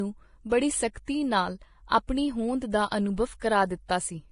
ਬੜੀ ਸਖਤੀ ਨਾਲ ਆਪਣੀ ਹੋਂਦ ਦਾ ਅਨੁਭਵ ਕਰਾ ਦਿੱਤਾ ਸੀ.